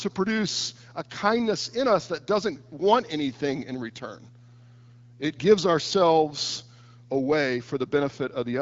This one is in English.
to produce a kindness in us that doesn't want anything in return. It gives ourselves away for the benefit of the